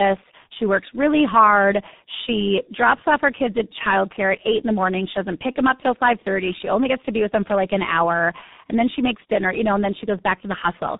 she works really hard she drops off her kids at childcare at 8 in the morning she doesn't pick them up till 5.30 she only gets to be with them for like an hour and then she makes dinner you know and then she goes back to the hustle